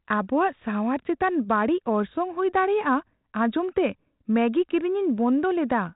ᱟᱵᱚᱣᱟᱜ ᱥᱟᱶᱟᱨ ᱪᱮᱛᱟᱱ ᱵᱟᱹᱲᱤᱡ ᱚᱨᱥᱚᱝ ᱦᱩᱭ ᱫᱟᱲᱮᱭᱟᱜᱼᱟ ᱟᱸᱧᱡᱚᱢᱛᱮ ᱢᱮᱜᱤ ᱠᱤᱨᱤᱧᱤᱧ ᱵᱚᱱᱫᱚ ᱞᱮᱫᱟ ᱾